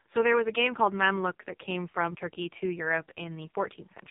so there was a game called Mamluk that came from Turkey to Europe in the 14th